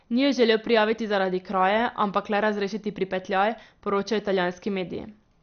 Ni ju želel prijaviti zaradi kraje, ampak le razrešiti pripetljaj, poročajo italijanski mediji.